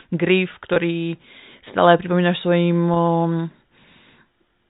grif, ktorý stále pripomínaš svojim um,